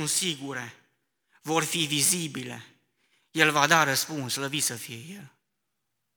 sigure, vor fi vizibile. El va da răspuns, slăvit să fie El.